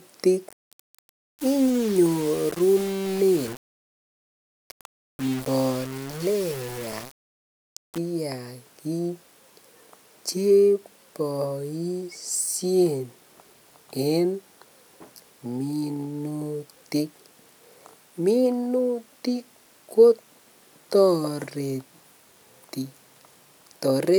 inyorunen mbolea kiakik cheboishen en minutik, minutik kotoreti,